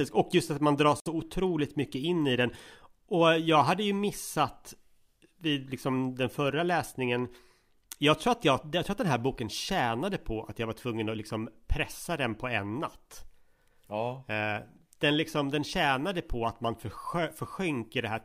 Och just att man drar så otroligt mycket in i den. Och jag hade ju missat vid liksom den förra läsningen jag tror, att jag, jag tror att den här boken tjänade på att jag var tvungen att liksom pressa den på en natt. Ja. Eh, den, liksom, den tjänade på att man försjö, försjönk i det här